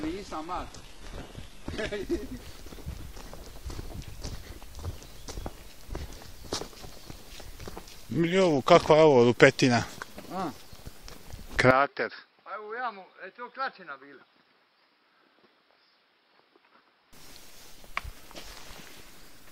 nisam mal. Miljovu, kakva je ovo lupetina? A? Krater. Pa evo ja mu, je to klačena bila.